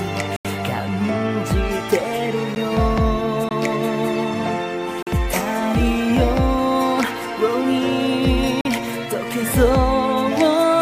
そうな